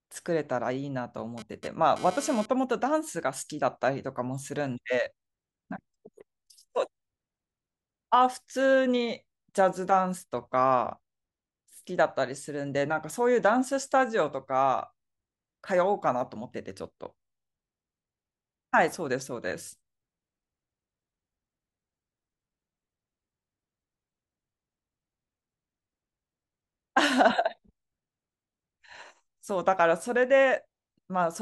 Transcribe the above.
作れたらいいなと思ってて、まあ、私もともとダンスが好きだったりとかもするんで、なんかあ、普通にジャズダンスとか好きだったりするんで、なんかそういうダンススタジオとか通おうかなと思ってて、ちょっと。はい、そうです、そうです。そう、だからそれで、まあそ